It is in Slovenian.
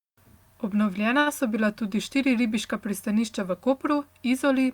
Obnovljena so bila tudi štiri ribiška pristanišča v Kopru, Izoli,